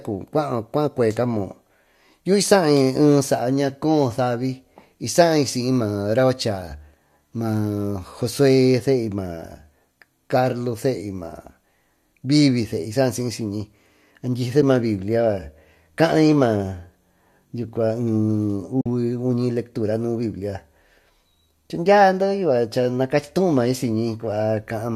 cubo curu cuaa cueca moo yuú ysai ehe saa ña ko hoca sani saa siy maara cuacha josue seny maa carlos. seyey ma bibi sendy saa siysiyñi dyise maa biblia yucua cal, ene uvi, lectura nuu biblia dyandee yucua cana cachituu may siyñi cuva caa